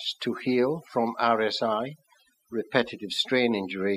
to heal from RSI (Repetitive Strain Injury)